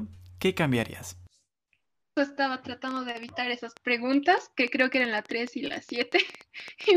¿qué cambiarías? estaba tratando de evitar esas preguntas, que creo que eran la 3 y la 7, y